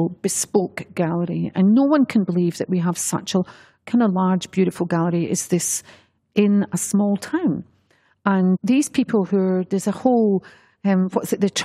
bespoke gallery. And no one can believe that we have such a kind of large, beautiful gallery as this in a small town. And these people who are, there's a whole, um, what's it, the